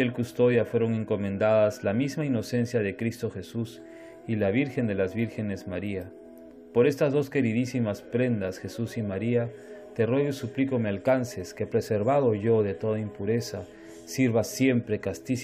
custodia fueron encomendadas la misma inocencia de Cristo Jesús y la Virgen de las Vírgenes María. Por estas dos queridísimas prendas, Jesús y María, te ruego y suplico me alcances, que preservado yo de toda impureza, sirva siempre